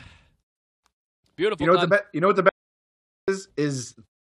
Beautiful. You know, what the, be- you know what the best is? Is